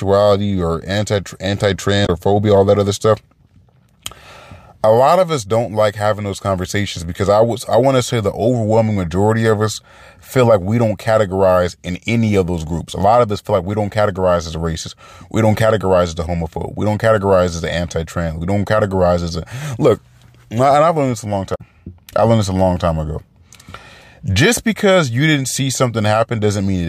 homosexuality or anti anti trans or phobia, all that other stuff. A lot of us don't like having those conversations because I was I want to say the overwhelming majority of us feel like we don't categorize in any of those groups. A lot of us feel like we don't categorize as a racist. We don't categorize as a homophobe. We don't categorize as an anti-trans. We don't categorize as a look. And I've learned this a long time I learned this a long time ago. Just because you didn't see something happen doesn't mean it